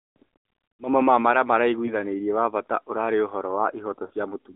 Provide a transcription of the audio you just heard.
Mamwe ma maria maraigwithanĩirie wa bata ũrarĩ ũhoro wa ihoto cia mũtumia